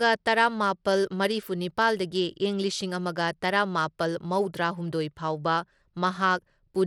ꯇꯔꯥꯃꯥꯄꯜ ꯃꯔꯤꯐꯨ ꯅꯤꯄꯥꯜꯗꯒꯤ ꯢꯪ ꯂꯤꯁꯤꯡ ꯑꯃꯒ ꯇꯔꯥꯃꯥꯄꯜ ꯃꯧꯗ꯭ꯔꯥ ꯍꯨꯝꯗꯣꯢ ꯐꯥꯎꯕ ꯃꯍꯥꯛ